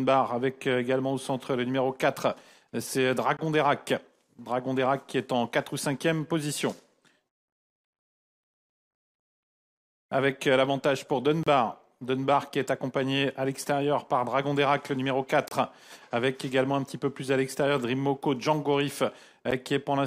Dunbar avec euh, également au centre le numéro 4. C'est Dragon Derac. Dragon Derac qui est en 4 ou 5e position. Avec l'avantage pour Dunbar. Dunbar qui est accompagné à l'extérieur par Dragon le numéro 4, avec également un petit peu plus à l'extérieur Dream Moko, Django euh, qui est pour